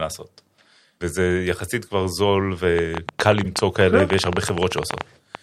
לעשות. וזה יחסית כבר זול וקל למצוא כאלה, okay. כן. ויש הרבה חברות שעושות.